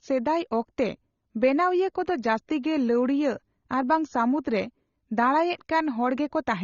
ᱥᱮᱫᱟᱭ ᱚᱠᱛᱮ, ᱵᱮᱱᱟᱣᱤᱭᱟᱹ ᱠᱚᱫᱚ ᱡᱟᱹᱥᱛᱤ ᱜᱮ ᱞᱟᱹᱣᱲᱤᱭᱟᱹ ᱟᱨᱵᱟᱝ ᱥᱟᱹᱢᱩᱫᱽ ᱨᱮ ᱫᱟᱬᱟᱭᱮᱫ ᱠᱟᱱ ᱦᱚᱲ ᱜᱮᱠᱚ